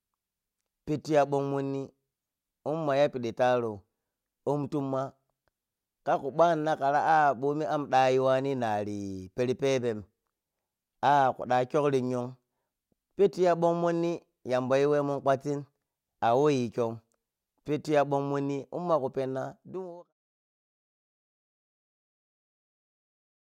pettuyabon monni unma yapidi tarou um tumma karku banna kara ah bomi am ɗayuwani nari peri peben ah kuɗa kyukri yun pettiya bon monni yamba yuwemun kwattin aweyin kyun pettiya bon monni unmagu penna duk whe kara khikam kara khi kumun ti lenya